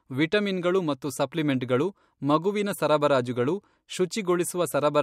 ವಿಟಮಿನ್ಗಳು ಮತ್ತು ಸಪ್ಲಿಮೆಂಟ್ಗಳು, ಮಗುವಿನ ಸರಬರಾಜುಗಳು, ಶುಚಿಗೊಳಿಸುವ